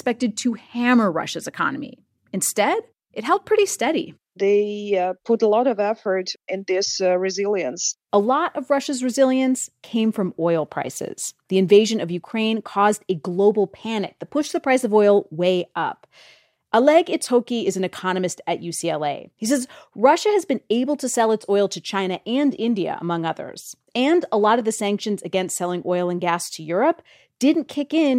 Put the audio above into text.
expected to hammer Russia's economy. Instead, it held pretty steady. They uh, put a lot of effort in this uh, resilience. A lot of Russia's resilience came from oil prices. The invasion of Ukraine caused a global panic that pushed the price of oil way up. Oleg Itskhoki is an economist at UCLA. He says Russia has been able to sell its oil to China and India, among others. And a lot of the sanctions against selling oil and gas to Europe didn't kick in